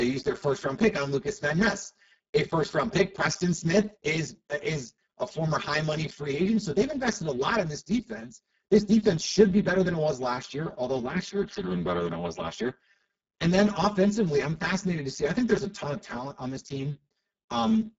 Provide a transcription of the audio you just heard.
used their first round pick on Lukas Van Ness, a first round pick. Preston Smith is, is, a former high money free agent. So they've invested a lot in this defense. This defense should be better than it was last year, although last year it should have been better than it was last year. And then offensively, I'm fascinated to see. I think there's a ton of talent on this team. Um,